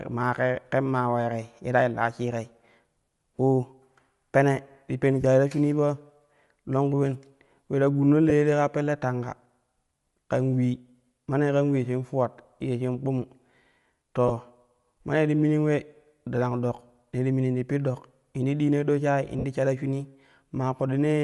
maa kee, ke maa uleekei ye ta illai shikai co pene ti pen shayi ta shinii pa longku ulen, ule ta gunno le te ƙaa tanka kam ulii, ma nee ƙan ulee shi fuwat ye shin kpumu to ma nee ti mimin ule ɗarang ɗok ne ti minim pi dole tn ti dina ti do shayi in ti sha ta shinii maa ƙoɗɗinee